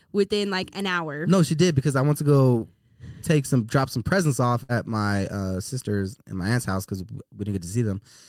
within like an hour. No, she did because I want to go take some drop some presents off at my uh, sister's and my aunt's house because we didn't get to see them.